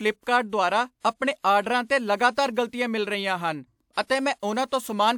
Flipkart ਦੁਆਰਾ ਆਪਣੇ ਆਰਡਰਾਂ 'ਤੇ ਲਗਾਤਾਰ ਗਲਤੀਆ ਮਿਲ ਰਹੀਆਂ ਹਨ ਅਤੇ ਮੈਂ ਉਹਨਾਂ ਤੋਂ ਸਮਾਨ